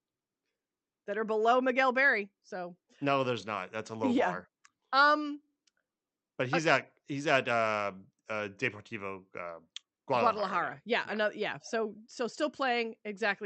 that are below Miguel Berry. So no, there's not. That's a low yeah. bar. Um, but he's okay. Uh, at he's at uh, uh Deportivo uh, Guadalajara. Guadalajara. Yeah, another yeah. So so still playing exactly